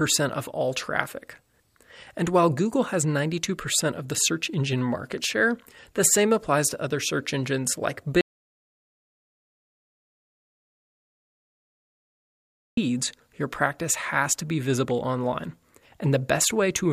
of all traffic. And while Google has 92% of the search engine market share, the same applies to other search engines like Bing leads, your practice has to be visible online. And the best way to